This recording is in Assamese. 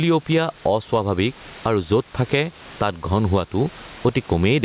এম্ব্লিঅ’পিয়া অস্বাভাৱিক আৰু য’ত থাকে তাত ঘন হোৱাটো অতি কমেই